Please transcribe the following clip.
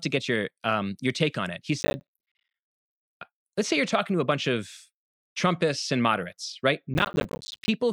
to get your um, your take on it. He said, "Let's say you're talking to a bunch of Trumpists and moderates, right? Not liberals, people